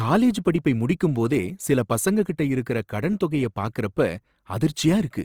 College படிப்பை முடிக்கும்போதே சில பசங்ககிட்ட இருக்குற கடன் தொகைய பார்க்கறப்ப அதிர்ச்சியா இருக்கு.